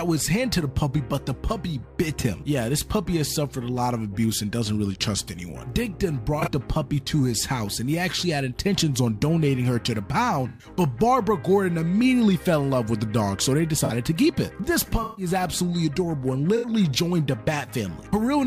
out his hand to the puppy, but the puppy bit him. Yeah, this puppy has suffered a lot of abuse and doesn't really trust anyone. Dick then brought the puppy to his house, and he actually had intentions on donating her to the pound, but Barbara Gordon immediately fell in love with the dog, so they decided to keep it. This puppy is absolutely adorable and literally joined the Bat family. Her real